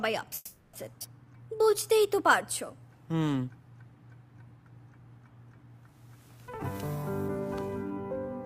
সবাই আপসেট বুঝতেই তো পারছো হুম